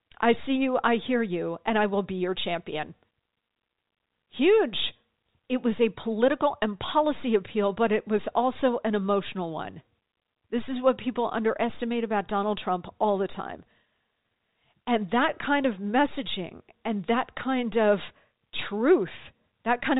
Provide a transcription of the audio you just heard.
I see you. I hear you. And I will be your champion. Huge. It was a political and policy appeal, but it was also an emotional one. This is what people underestimate about Donald Trump all the time. And that kind of messaging and that kind of truth, that kind